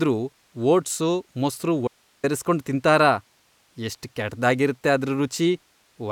ಆದ್ರೂ ಓಟ್ಸು, ಮೊಸ್ರು ಬೆರೆಸ್ಕೊಂಡ್ ತಿಂತಾರಾ?! ಎಷ್ಟ್ ಕೆಟ್ದಾಗಿರತ್ತೆ ಅದ್ರ್ ರುಚಿ..ವ್ಯಾಕ್!